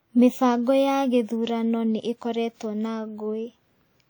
Mĩbango ya gũthurano nĩ ĩkoretwo na ngũĩ.